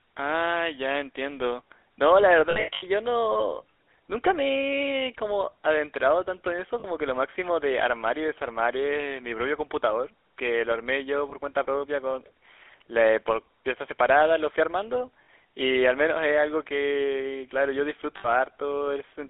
Ah, ya entiendo. No, la verdad es que yo no... Nunca me he como adentrado tanto en eso, como que lo máximo de armar y desarmar es mi propio computador, que lo armé yo por cuenta propia con le- por piezas separadas, lo fui armando y al menos es algo que, claro, yo disfruto harto en ese